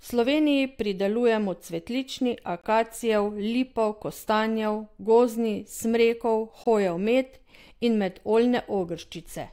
V Sloveniji pridelujemo cvetlični, akacijev, lipov, kostanjev, gozdni, smrekov, hojev med in med oljne ogrščice.